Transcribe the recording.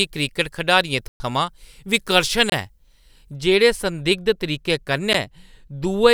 cricket खडारियें थमां विकर्शन ऐ जेह्ड़े संदिग्ध तरीके कन्नै दुए